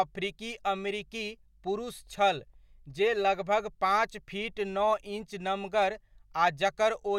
अफ्रीकी अमरिकी पुरुष छल जे लगभग पाँच फीट नओ इञ्च नमगर आ जकर